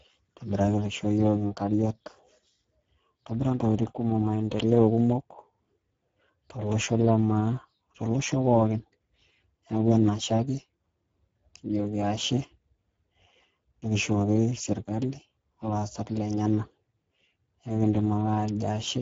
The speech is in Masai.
nishoo yiok inkariak, itobira intokiting kumok maendeleo kumok, tolosho le maa, tolosho pookin. Neeku enashe ake, kijoki ashe, nikishukoki sirkali olaasak lenyanak. Neku kidim ake atejo ashe,